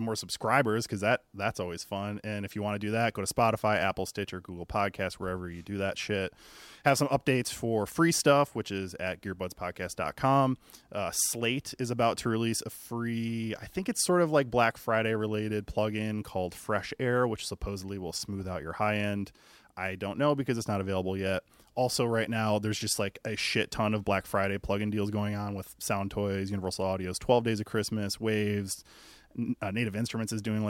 more subscribers because that that's always fun. And if you want to do that, go to Spotify, Apple, Stitcher, Google Podcasts, wherever you do that shit. Have some updates for free stuff, which is at gearbudspodcast.com. Uh, Slate is about to release a free, I think it's sort of like Black Friday related plugin called Fresh Air, which supposedly will smooth out your high end. I don't know because it's not available yet also right now there's just like a shit ton of black friday plug-in deals going on with sound toys universal audios 12 days of christmas waves uh, native instruments is doing